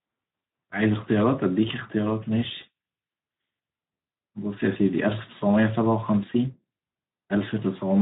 عايز اختيارات أديك اختيارات ماشي بص يا سيدي ألف تسعمية سبعة وخمسين ألف تسعمية